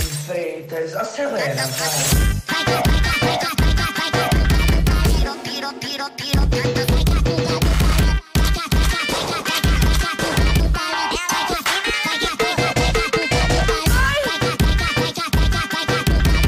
vai, vai, vai, vai, Tá só de vai, vai, vai, vai. Vai, vai, vai.